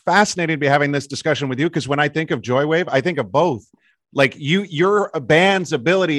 fascinating to be having this discussion with you because when I think of Joywave, I think of both. Like you, your uh, band's ability